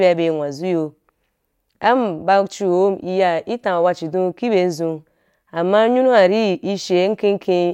bye ri nwazu ki yo am ba chuhom i ya. Tom wa waa chidon ki byen zu ama nyunu wa ri i sha aken ken